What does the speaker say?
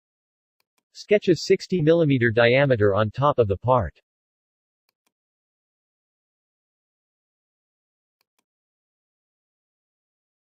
Sketch a 60 mm diameter on top of the part.